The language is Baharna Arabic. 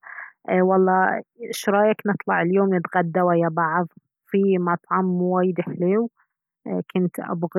ايه والله شرايك نطلع اليوم نتغدى ويا بعض في مطعم وايد حليو ايه كنت ابغي